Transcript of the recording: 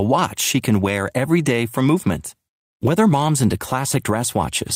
watch she can wear every day for movement. Whether mom's into classic dress watches,